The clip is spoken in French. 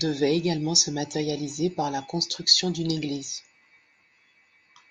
devait également se matérialiser par la construction d’une église.